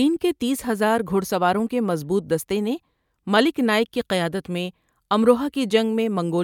کے تیس ہزار گھڑسواروں کے مضبوط دستے نے ملک نائک کی قیادت میں امروہہ کی جنگ میں منگولوں